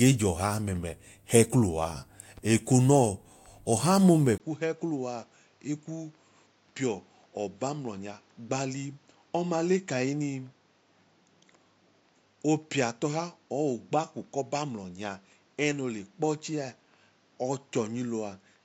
ge j'ọha amomẹ hẹklu uwaa. Eko nọọ ọha momẹ ku hẹ kulu waa eku piọ ọba mlọnya gbalii, ọma le kahinin opiatọha or ogbakwu k'ọba ml'ọnya ẹnoo le kpọchi a ọchọnyilọachiko